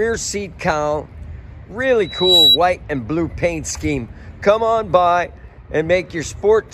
rear seat cowl. really cool white and blue paint scheme. Come on by and make your sport